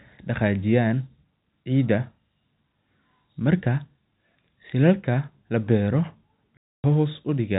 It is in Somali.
daqajiyan ciida marka labeero wuxuu hos udiga